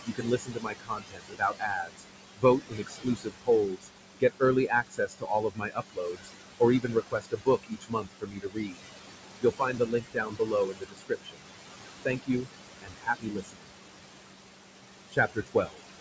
you can listen to my content without ads, vote in exclusive polls, get early access to all of my uploads, or even request a book each month for me to read. You'll find the link down below in the description. Thank you, and happy listening. Chapter 12